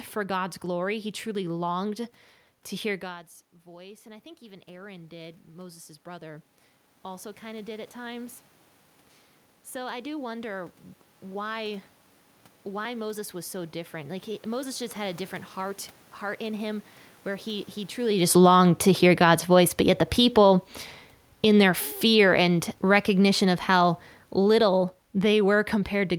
for God's glory, he truly longed to hear God's voice. And I think even Aaron did, Moses' brother, also kind of did at times. So I do wonder why why Moses was so different. Like he, Moses just had a different heart heart in him where he he truly just longed to hear God's voice, but yet the people in their fear and recognition of how little they were compared to